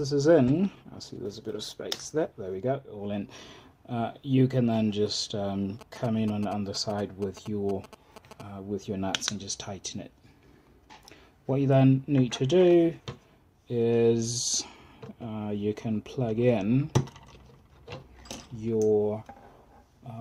this is in I see there's a bit of space there there we go all in uh, you can then just um, come in on, on the side with your uh, with your nuts and just tighten it. What you then need to do is uh, you can plug in your uh,